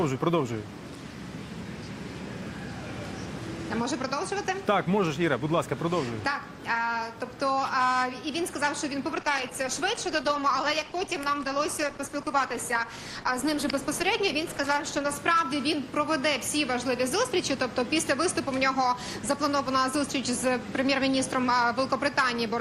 продовжуй. Може продовжувати? Так, можеш, Іра, будь ласка, продовжуй. Так, а, тобто а, і він сказав, що він повертається швидше додому, але як потім нам вдалося поспілкуватися а, з ним вже безпосередньо, він сказав, що насправді він проведе всі важливі зустрічі. Тобто, після виступу в нього запланована зустріч з прем'єр-міністром Великобританії